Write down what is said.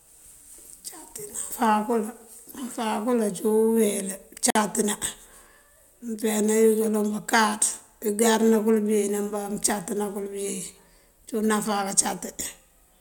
Káancáti náfá bël, náfá bël uwel káancátëná. Iten bëloŋ bakáaţ këgarëna kul been ambá am cátëná bul been, cúun náfá káancáti.